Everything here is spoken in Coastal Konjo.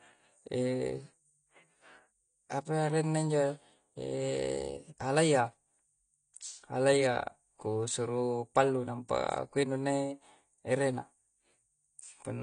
apa re'na injo, alaya alaya kusuru pallu nampa kuinu'ne erena.